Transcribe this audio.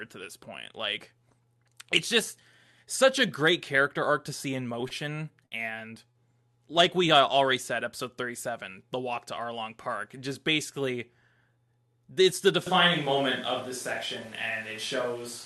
to this point. Like it's just such a great character arc to see in motion and like we uh, already said, episode 37, the walk to Arlong Park, just basically it's the defining moment of this section and it shows